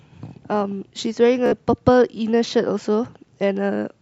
um she is wearing a purple inner shirt also and a